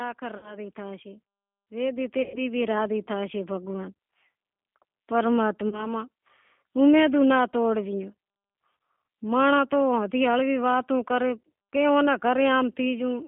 آخر راضی تھیشے، پرماتماما نی امیدوں ناں توڑو، مانڑاں ایویوں گھنڑے ئی واتوں کریں کہ